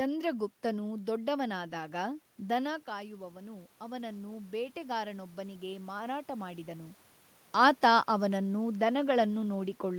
ಚಂದ್ರಗುಪ್ತನು ದೊಡ್ಡವನಾದಾಗ, ದನಕಾಯುವವನು ಅವನನ್ನು ಬೇಟೆಗಾರನೊಬ್ಬನಿಗೆ ಮಾರಾಟ ಮಾಡಿದನು, ಆತ ಅವನನ್ನು ದನಗಳನ್ನು ನೋಡಿಕೊಳ್ಳಲು